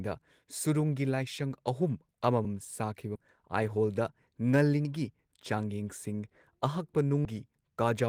ꯁꯨꯔꯨꯡꯒꯤ ꯂꯥꯏꯁꯪ ꯑꯍꯨꯝ ꯑꯃꯃꯝ ꯁꯥꯈꯤꯕ ꯑꯥꯢꯍꯣꯜꯗ ꯉꯜꯂꯤꯉꯩꯒꯤ ꯆꯥꯡꯌꯦꯡꯁꯤꯡ ꯑꯍꯛꯄ ꯅꯨꯡꯒꯤ